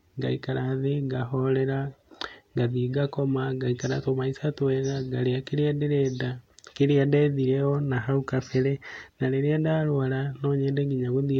ngaikara thĩ, ngahorera, ngathiĩ ngakoma, ngaikara tũmaica twega, ngarĩa kĩrĩa ndĩrenda, kĩrĩa ndethire onahau kabere na rĩrĩa ndarwara, no nyende nginya gũthiĩ